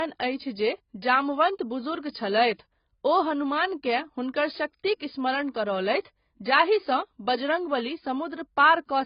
अछि जे जामवन्त बुजुर्ग छलथि, ओ हनुमानकेँ हुनकर शक्तिक समरण करौलथि जाहिसँ बजरङ्ग बलि समुद्र पार कऽ